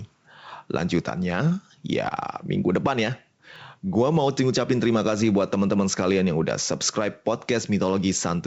Lanjutannya, ya minggu depan ya. Gua mau ngucapin terima kasih buat teman-teman sekalian yang udah subscribe podcast mitologi santuy